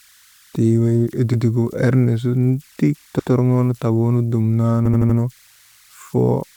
tii wey edigu erni su tik toŋoonu tabuunu dumananu fook